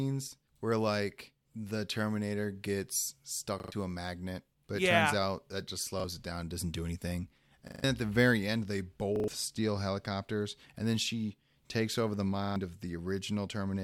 scenes where like the Terminator gets stuck to a magnet, but yeah. it turns out that just slows it down, doesn't do anything. And then at the very end, they both steal helicopters, and then she takes over the mind of the original Terminator.